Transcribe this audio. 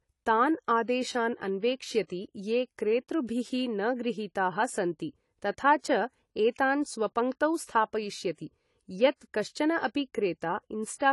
तान् आदेशान् अन्वेक्ष्यति ये क्रेतृभिः न गृहीताः सन्ति तथा च एतान् स्वपङ्क्तौ स्थापयिष्यति यत् कश्चन अपि क्रेता